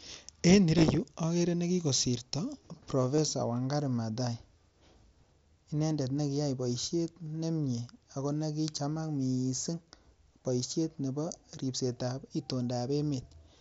En ireyuu okere nekikosirto proffesor wangari mathai nekiyai boishet nemie ako nekichamak missing boishet nebo ripset ab itondap emet